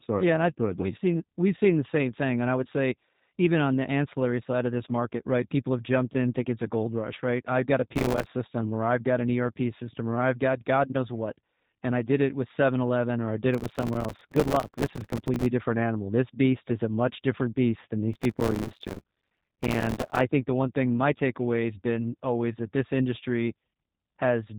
sorry yeah and I, ahead, we've seen we've seen the same thing and i would say even on the ancillary side of this market, right? People have jumped in, think it's a gold rush, right? I've got a POS system, or I've got an ERP system, or I've got God knows what, and I did it with 7-Eleven, or I did it with somewhere else. Good luck. This is a completely different animal. This beast is a much different beast than these people are used to. And I think the one thing my takeaway has been always that this industry has